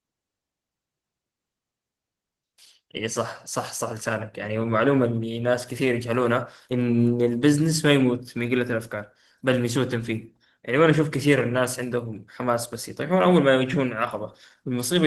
اي صح صح صح لسانك يعني معلومة ان ناس كثير يجهلونها ان البزنس ما يموت من قلة الافكار بل من سوء التنفيذ يعني وانا اشوف كثير الناس عندهم حماس بس يطيحون اول ما يواجهون عقبة المصيبة